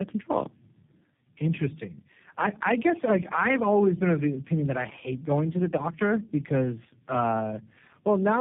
of control. Interesting. I, I guess like I've always been of the opinion that I hate going to the doctor because, uh, well, now